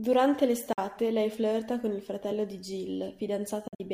Durante l'estate lei flirta con il fratello di Jill, fidanzata di